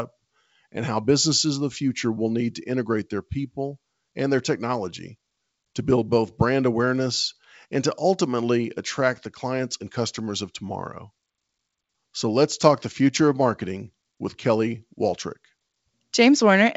and how businesses of the future will need to integrate their people and their technology to build both brand awareness and to ultimately attract the clients and customers of tomorrow. So let's talk the future of marketing with Kelly Waltrich. James Warner